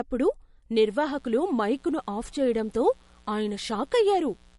నిర్వాహకులు మైకును ఆఫ్ చేయడంతో ఆయన షాకయ్యారు.